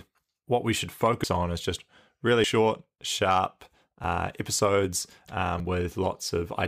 what we should focus on is just really short, sharp, uh, episodes um, with lots of